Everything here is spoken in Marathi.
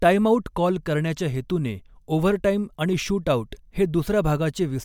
टाईमआऊट कॉल करण्याच्या हेतूने, ओव्हरटाइम आणि शूटआउट हे दुसऱ्या भागाचे विस्तार